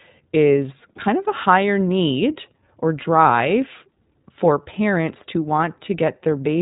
is kind of a higher need or drive for parents to want to get their